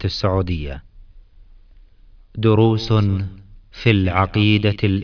السعودية. دروس في العقيدة